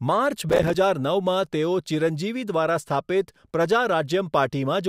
March બે હજાર નવમાં તેઓ ચિરંજીવી દ્વારા સ્થાપિત પ્રજા રાજ્યમ પાર્ટીમાં